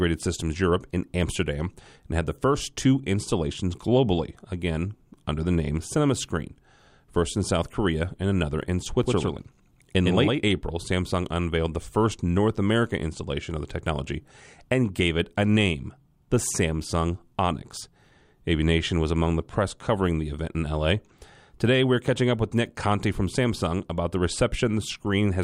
Integrated Systems Europe in Amsterdam and had the first two installations globally, again under the name Cinema Screen, first in South Korea and another in Switzerland. In late April, Samsung unveiled the first North America installation of the technology and gave it a name, the Samsung Onyx. AVNation was among the press covering the event in LA. Today, we're catching up with Nick Conti from Samsung about the reception the screen has